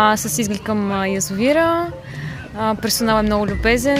с изглед към язовира. А, персоналът е много любезен,